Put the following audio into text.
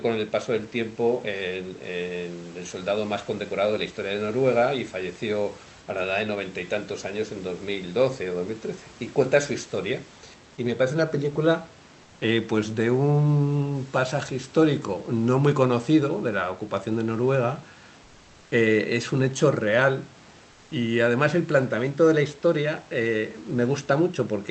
con el paso del tiempo en, en el soldado más condecorado de la historia de Noruega y falleció a la edad de noventa y tantos años en 2012 o dos mil trece Y cuenta su historia. Y me parece una película eh, pues de un pasaje histórico no muy conocido de la ocupación de Noruega. Eh, es un hecho real y además el planteamiento de la historia eh, me gusta mucho porque